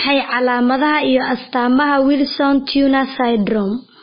maxay calaamadaha iyo astaamaha Wilson Turner syndrome?